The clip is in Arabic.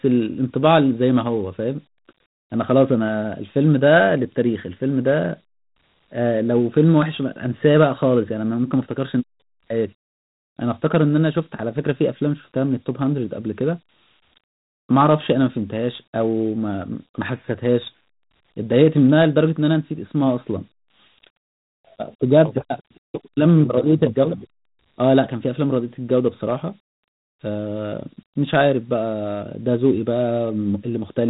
الانطباع اللي زي ما هو فاهم انا خلاص انا الفيلم ده للتاريخ الفيلم ده آه لو فيلم وحش انساه بقى خالص يعني انا ممكن ما افتكرش إن- حياتي انا افتكر ان انا شفت على فكره في افلام شفتها من التوب 100 قبل كده ما اعرفش انا ما فهمتهاش او ما ما حسيتهاش اتضايقت منها لدرجه ان انا نسيت اسمها اصلا بجد افلام رديئه الجوده اه لا كان في افلام رديئه الجوده بصراحه آه، مش عارف بقى ده ذوقي بقى اللي مختلف